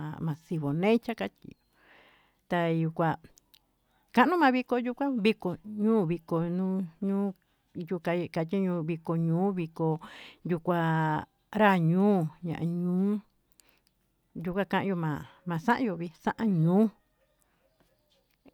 ma'a vaxinguó necha kaxii, taí kua kanuu ma'a viko yuu kia ma'a viko ñuu viko ñuu yuu a kachiño vikó ñuu viko yuu kuá nra ñuu ya ñuu yuka kañuu ma'a ma'a xayuu vii xa'a ñuu